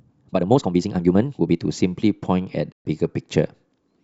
but the most convincing argument would be to simply point at bigger picture